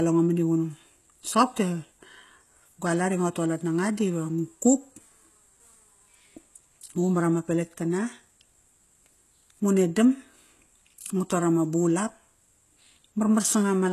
qale ngo mani qunung Soqop ta gua lat i ngua tualat nanga di va ngu kuk, ngu qumar ama peletkana, ngu nedam, ngu tor ama bulap. Marmar sanga ma